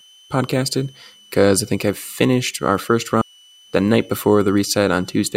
podcasted because I think I finished our first run the night before the reset on Tuesday.